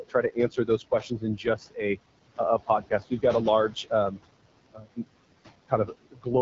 try to answer those questions in just a, a, a podcast. We've got a large um, uh, kind of